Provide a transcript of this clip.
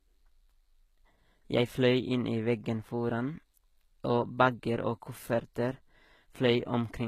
Jeg fløy inn i veggen foran, og bager og kofferter fløy omkring.